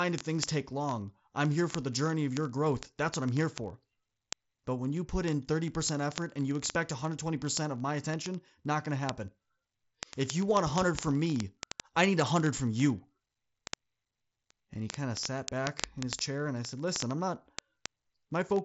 mind if things take long. I'm here for the journey of your growth. That's what I'm here for. But when you put in 30% effort and you expect 120% of my attention, not going to happen. If you want 100 from me, I need 100 from you. And he kind of sat back in his chair and I said, "Listen, I'm not my